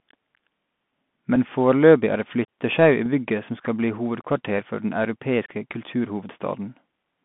Men foreløbig er det flyttesjau i bygget som skal bli hovedkvarter for den europeiske kulturhovedstaden.